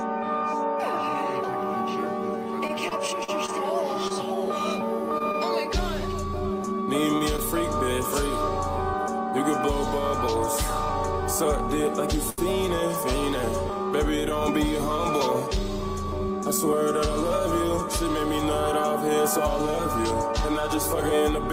It captures your soul. Oh my god. Need me a freak, bitch. Freak. You can blow bubbles. Suck dick like you fiendin', fiendin'. Baby, don't be humble. I swear that I love you. She made me nut off here, so I love you. And I just fuckin' in the